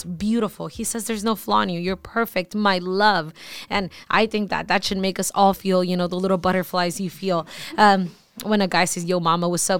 beautiful. He says, There's no flaw in you. You're perfect, my love. And I think that that should make us all feel, you know, the little butterflies you feel. Um, when a guy says, Yo, mama, what's up?